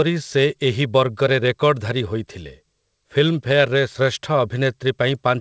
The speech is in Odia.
ସେ ଏହି ବର୍ଗରେ ରେକର୍ଡଧାରୀ ହୋଇଥିଲେ, ଫିଲ୍ମଫେୟାରରେ ଶ୍ରେଷ୍ଠ ଅଭିନେତ୍ରୀ ପାଇଁ